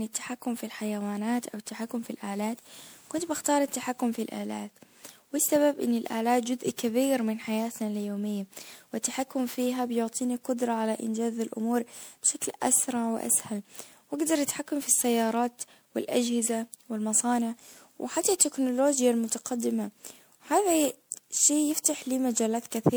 التحكم في الحيوانات او التحكم في الالات كنت بختار التحكم في الالات والسبب ان الالات جزء كبير من حياتنا ليومية والتحكم فيها بيعطيني قدرة على انجاز الامور بشكل اسرع واسهل واجدر اتحكم في السيارات والاجهزة والمصانع وحتى تكنولوجيا المتقدمة هذه شي يفتح لي مجالات كثيرة